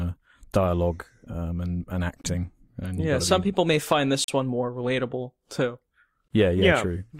uh, dialogue um, and and acting. And yeah, some be... people may find this one more relatable too. Yeah, yeah, yeah, true,